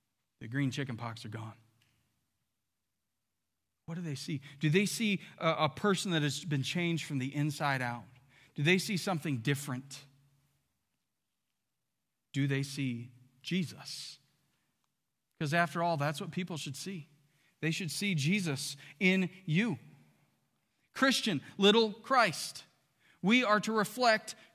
the green chicken pox are gone. What do they see? Do they see a, a person that has been changed from the inside out? Do they see something different? Do they see Jesus? Because after all, that's what people should see. They should see Jesus in you. Christian, little Christ. We are to reflect